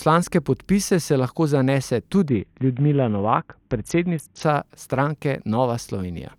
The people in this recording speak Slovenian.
poslanske podpise se lahko zanese tudi Ljudmila Novak, predsednica stranke Nova Slovenija.